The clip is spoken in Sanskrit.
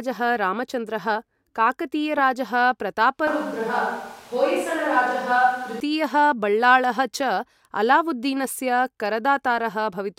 रामचन्द्रः, काकतीयराजः प्रतापरुद्रः, होय्सळराजः तृतीयः बल्लाळः च अलावुद्दीनस्य करदातारः भवितुं